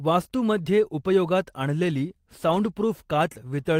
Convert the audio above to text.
वास्तूमध्ये उपयोगात आणलेली साऊंडप्रूफ काच वितळली.